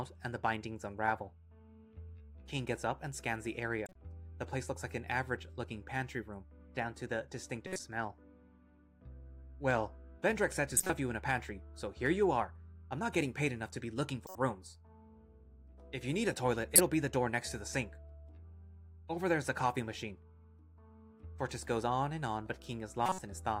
and the bindings unravel. King gets up and scans the area. The place looks like an average looking pantry room, down to the distinctive smell. Well, Vendrek said to stuff you in a pantry, so here you are. I'm not getting paid enough to be looking for rooms. If you need a toilet, it'll be the door next to the sink. Over there's the coffee machine. Fortis goes on and on, but King is lost in his